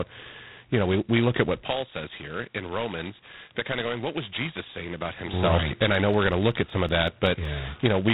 you know, we, we look at what Paul says here in Romans, but kind of going, what was Jesus saying about himself? Right. And I know we're going to look at some of that, but, yeah. you know, we